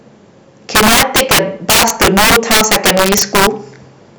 can I take a bus to New Town Secondary School